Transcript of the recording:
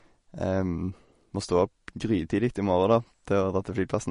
Må stå opp grytidlig i morgen, da, til å dra til flyplassen.